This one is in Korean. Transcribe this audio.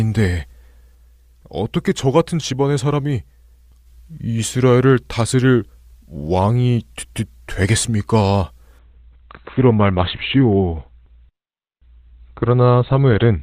집안인데 어떻게 저 같은 집안의 사람이 이스라엘을 다스릴 왕이 되, 되겠습니까? 그런 말 마십시오. 그러나 사무엘은